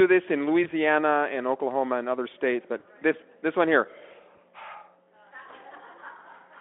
this in Louisiana and Oklahoma and other states, but this, this one here.